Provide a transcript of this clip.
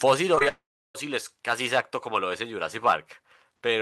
fósil, obviamente, fósil es casi exacto como lo es en Jurassic Park. Pero